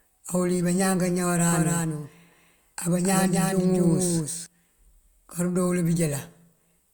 awël wí bañaan kañawaran wun. Abañaan kënjúŋ uwus kandoo uwul bënjëlan